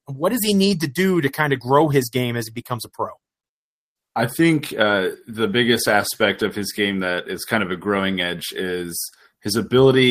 what does he need to do to kind of grow his game as he becomes a pro? I think uh, the biggest aspect of his game that is kind of a growing edge is his ability